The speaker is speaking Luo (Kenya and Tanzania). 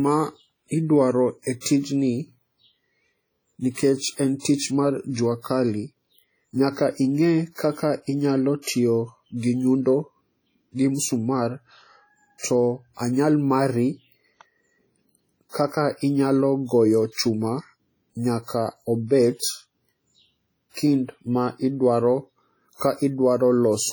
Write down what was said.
ma idwaro e tijni, nikech en tich mar jua kali, nyaka ing'e kaka inyalo tiyo gi nyundo gi msumal, to anyal mari, kaka inyalo goyo chuma nyaka obet kind ma idwaro ka idwaro loso